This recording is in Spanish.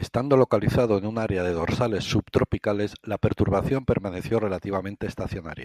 Estando localizado en un área de dorsales subtropicales, la perturbación permaneció relativamente estacionaria.